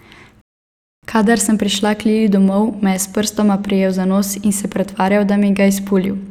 Kadar sem prišla k Lili domov, me je s prstoma prijel za nos in se pretvarjal, da mi ga je izpulil.